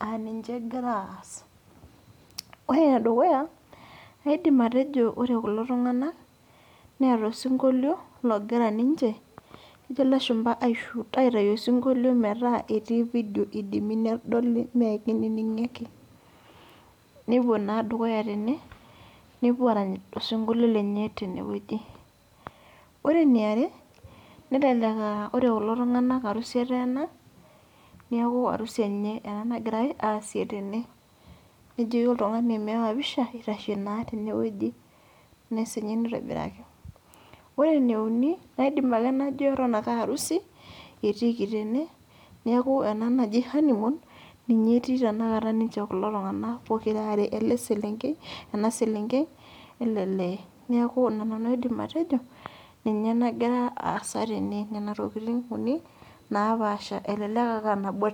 ninche egira aas ore enedukuya aidim atejo ore kulo tunganak neeta osinkoilio ogira ninche aitayu osinkollo metaa etii fidio metaa kedoli mekininingo nepuo na dukuya tene nepuo arany osinkolio lenye tenewueji ore kulo tunganak na arasu eteena neaku arusi enye egirai tene nejoki oltungani meyawa pisha itasho na tene ore emeumi ajo ake nanu as asu ena tene neaku ena naji honeymoon etiiki tene etii kuko tunganak pokira aare leselenkei eleelee neaku ina namu aidim atejo egira aasa tene nona tokitin uni napaasha elelek ake aa nabo